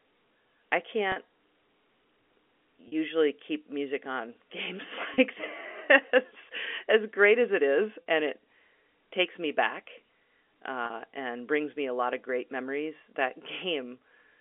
I can't usually keep music on games like this, as great as it is, and it takes me back uh, and brings me a lot of great memories. That game